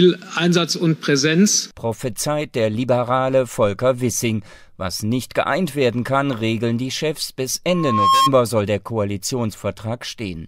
Einsatz und Präsenz. Prophezeit der liberale Volker Wissing. Was nicht geeint werden kann, regeln die Chefs. Bis Ende November soll der Koalitionsvertrag stehen.